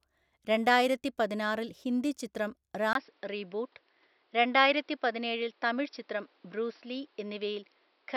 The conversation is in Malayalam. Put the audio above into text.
രണ്ടായിരത്തിപതിനാറില്‍ ഹിന്ദി ചിത്രം റാസ് റീബൂട്ട്, രണ്ടായിരത്തിപതിനേഴില്‍ തമിഴ് ചിത്രം ബ്രൂസ് ലീ എന്നിവയിൽ